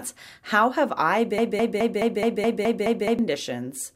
that's how have I been conditions